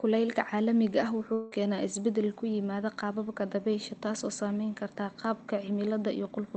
Kulaylka caalamiga ah wuxuu keenaa isbeddel ku yimaada qaababka dabaysha, taas oo saameyn karta qaabka cimilada iyo qulqulka